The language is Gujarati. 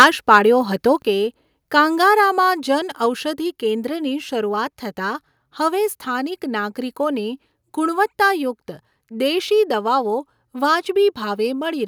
પાડ્યો હતો કે કાંગારામાં જન ઔષધિ કેન્દ્રની શરૂઆત થતાં હવે સ્થાનિક નાગરિકોને ગુણવત્તાયુક્ત દેશી દવાઓ વાજબી ભાવે મળી